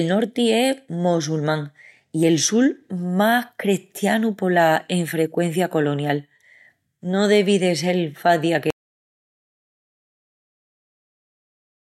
norti es mossulmán i el sul más crestianu pola enfruencia colonial. No devi de sel faci aquellu.